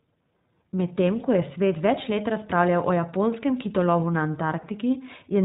Medtem ko je svet več let razpravljal o japonskem kitolovu na Antarktiki, je